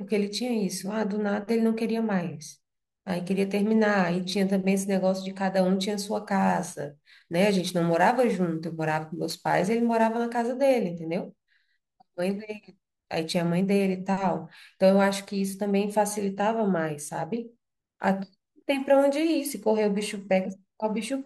porque ele tinha isso. Ah, do nada ele não queria mais. Aí queria terminar. Aí tinha também esse negócio de cada um tinha sua casa, né? A gente não morava junto, eu morava com meus pais, ele morava na casa dele, entendeu? Mãe dele. Aí tinha a mãe dele e tal. Então eu acho que isso também facilitava mais, sabe? Aqui não tem para onde ir. Se correr o bicho pega, se ficar, o bicho